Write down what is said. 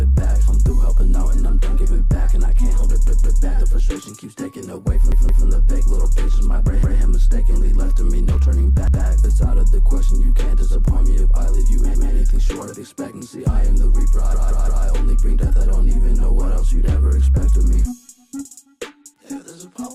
it back. I'm through helping out and I'm done giving back, and I can't hold it back. The frustration keeps taking away from the vague little pieces my brain had mistakenly left to me. No turning back, it's out of the question see I am the reaper I only bring death I don't even know what else you'd ever expect of me If there's a problem